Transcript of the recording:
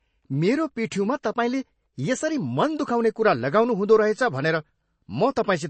मेरो पिठ्युमा तपाईँले यसरी मन दुखाउने कुरा लगाउनु हुँदो रहेछ भनेर म तपाईँसित